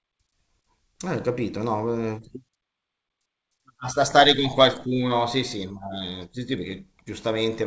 Eh, ho capito, no, eh, Basta stare con qualcuno, sì, sì, ma, eh, sì, sì, perché giustamente